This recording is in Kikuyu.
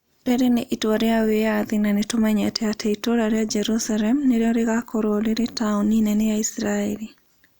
"Rĩrĩ nĩ itua rĩa wĩyathi na nĩ tũmenyete atĩ itũũra rĩa Jerusalemu nĩrĩo rĩgaakorũo rĩrĩ taũni nene ya Isiraeli".